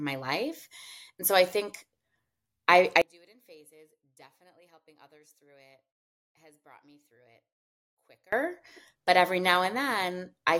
my life and so i think i i do it in phases definitely helping others through it has brought me through it quicker but every now and then i